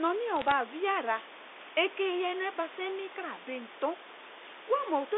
ɛke nu rebasen me krabetor